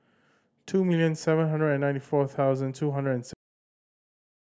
two million seven hundred and ninety four thousand two hundred and seventy